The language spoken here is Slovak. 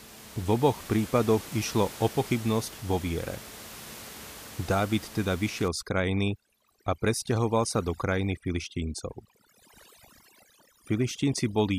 V oboch prípadoch išlo o pochybnosť vo viere. Dávid teda vyšiel z krajiny a presťahoval sa do krajiny filištíncov. Filištínci boli